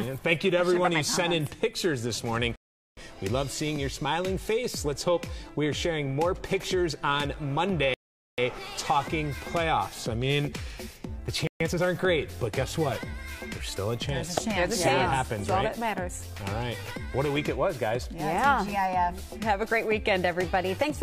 Yeah, thank you to everyone who sent in pictures this morning. We love seeing your smiling face. Let's hope we are sharing more pictures on Monday talking playoffs. I mean, the chances aren't great, but guess what? There's still a chance. There's a chance. There's a chance. Yeah. happens, That's right? all that matters. All right. What a week it was, guys. Yeah. yeah. Have a great weekend, everybody. Thanks for